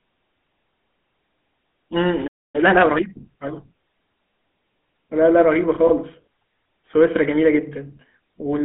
امم لا لا رهيب لا لا رهيبة خالص سويسرا جميلة جدا